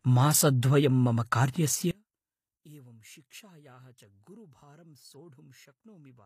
मासद्वयं मम कार्यस्य एवं शिक्षायाः च गुरुभारं सोढुं शक्नोमि वा